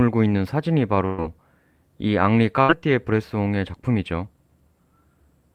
물고 있는 사진이 바로 이 앙리 까르띠에 브레송의 작품이죠.